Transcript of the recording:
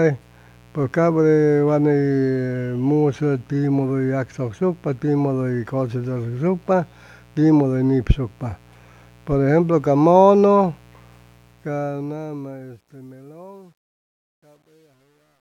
pues cap wa ney musʉ timodo yagchʉcsucpa timodo hʉy cosechachʉcsucpa timodo hʉy nipsucpa por ejemplo ca mʉnʉ ca nama este melon cap eyajʉgapʉ